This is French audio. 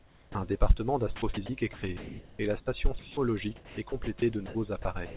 Un département d’astrophysique est créé et la station sismologique est complétée de nouveaux appareils.